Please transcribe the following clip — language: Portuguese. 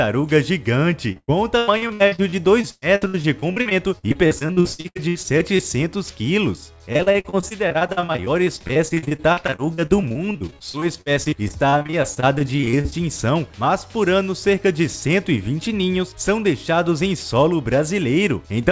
tartaruga gigante, com um tamanho médio de 2 metros de comprimento e pesando cerca de 700 quilos. Ela é considerada a maior espécie de tartaruga do mundo. Sua espécie está ameaçada de extinção, mas por ano cerca de 120 ninhos são deixados em solo brasileiro. Então,